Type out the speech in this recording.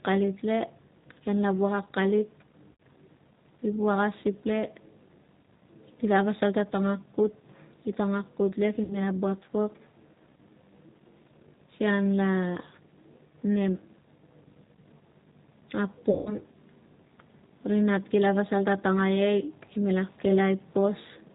akalit le kian la vuak akalit ki vuak asiple kila pasal sian tanga kut le kime la buat pok kian la nem a ri nat kila pasal ta tangai e i kime la kelai pos